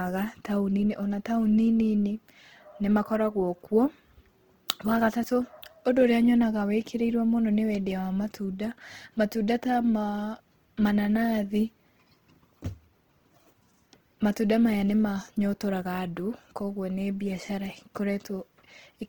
taũni-inĩ. Ona taũni nini nĩmakoragwo kuo. Wagatatũ ũndũ ũrĩa nyonaga wĩkĩrĩirwo mũno nĩ wendia wa matunda. Matunda ta mananathi, matunda maya nĩmanyotoraga andũ kwoguo nĩ mbiacara ĩkoretwo